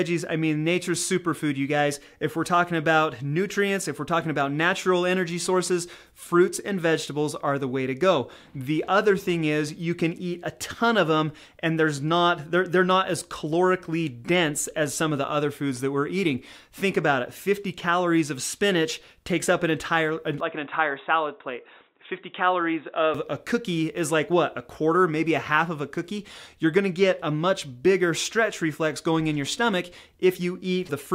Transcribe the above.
veggies, I mean, nature's superfood, you guys. If we're talking about nutrients, if we're talking about natural energy sources, fruits and vegetables are the way to go. The other thing is you can eat a ton of them and there's not, they're, they're not as calorically dense as some of the other foods that we're eating. Think about it, 50 calories of spinach takes up an entire, like an entire salad plate. 50 calories of a cookie is like what, a quarter, maybe a half of a cookie? You're gonna get a much bigger, stretch reflex going in your stomach if you eat the